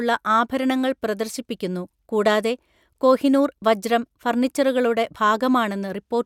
ആഭരണങ്ങൾ പ്രദർശിപ്പിക്കുന്നു, കൂടാതെ കോഹിനൂർ വജ്രം ഫർണിച്ചറുകളുടെ ഭാഗമാണെന്ന് റിപ്പോർട്ടുണ്ട്.